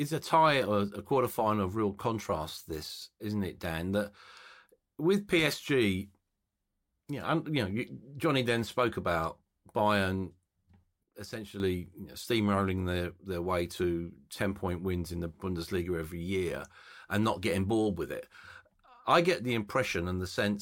it's a tie or a quarter final of real contrast. This isn't it, Dan? That with PSG, you know, you know, Johnny then spoke about Bayern essentially you know, steamrolling their, their way to 10 point wins in the Bundesliga every year and not getting bored with it. I get the impression and the sense